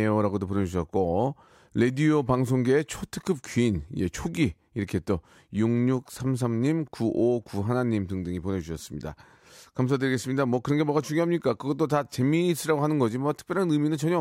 보내주셨고 라디오 방송계의 초특급 귀인, 예, 초기 이렇게 또 6633님, 9591님 등등이 보내주셨습니다. 감사드리겠습니다. 뭐 그런 게 뭐가 중요합니까? 그것도 다 재미있으라고 하는 거지 뭐 특별한 의미는 전혀